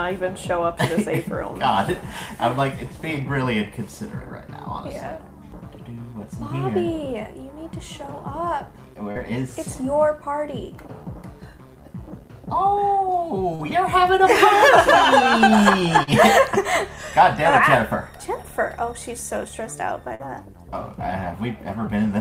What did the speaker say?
not even show up to this April. God, I'm like it's being really inconsiderate right now. Honestly. Yeah. What's Bobby, here? you need to show up. Where is? It's your party. Oh, you're having a party! God damn it, Jennifer. Jennifer. Oh, she's so stressed out by that. Oh, uh, have we ever been in